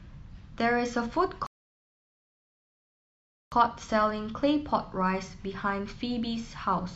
there is a food court selling Claypot Rice behind Phoebe's House